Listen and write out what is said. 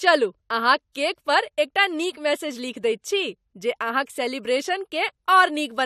चलू अहाँक केकपर एकटा नीक मेसेज लीखि दैत छी, जे अहाँक सेलिब्रेशनकेँ आओर नीक